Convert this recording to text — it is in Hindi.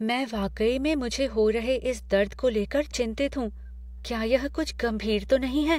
मैं वाकई में मुझे हो रहे इस दर्द को ले कर चिंतित हूँ। क्या यह कुछ गंभीर तो नहीं है?